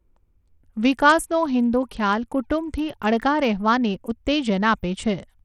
વિકાસનો હિંદુ ખ્યાલ કુટુંબથી અળગા રહેવાને ઉત્તેજન આપે છે.